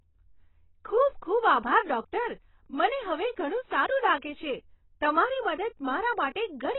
ખૂબ ખૂબ આભાર, ડૉક્ટર! મને હવે ઘણું સારું લાગે છે. તમારી મદદ મારા માટે ઘણી